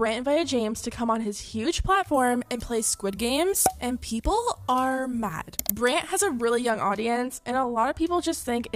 Brent invited James to come on his huge platform and play Squid Games, and people are mad. Brent has a really young audience, and a lot of people just think